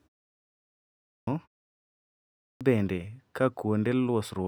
bende ka kuonde losruok